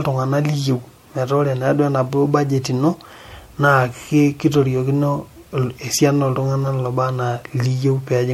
iltunganak liyieu metaa naa ore enaduo budget ino, naa kitoriopkino esiana oltunganak looba enaa liyieu pee ejing